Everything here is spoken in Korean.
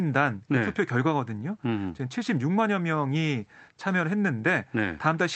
그 네. 투표 결과거든요. 음. 지금 76만여 명이 참여를 했는데 네. 다음 달